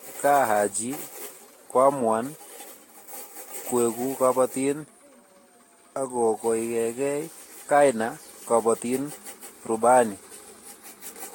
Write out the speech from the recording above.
kaa Haji koamuan kueku kabotin akokoiekei kaina Kabotin Rubani